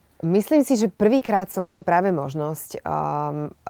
Myslím si, že prvýkrát som práve možnosť um,